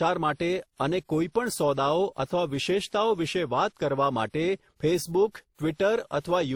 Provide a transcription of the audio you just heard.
પ્રચાર માટે અને કોઈ પણ સોદાઓ અથવા વિશેષતાઓ વિશે વાત કરવા માટે ફેસબુક, ટ્વિટર અથવા